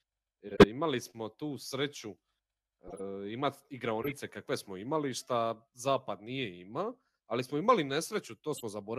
E, imali smo tu sreću imati igraonice kakve smo imali, šta Zapad nije ima, ali smo imali nesreću, to smo zaboravili